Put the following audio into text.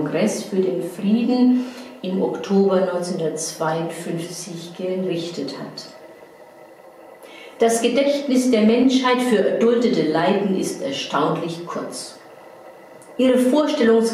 für den Frieden im Oktober 1952 gerichtet hat. Das Gedächtnis der Menschheit für erduldete Leiden ist erstaunlich kurz ihre Vorstellungsgabe